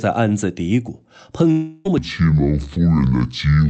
在暗自嘀咕：“碰姆亲王夫人的机会